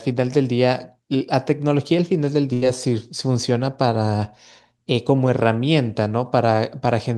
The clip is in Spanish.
final del día, la tecnología al final del día sir- funciona para, eh, como herramienta, ¿no? Para, para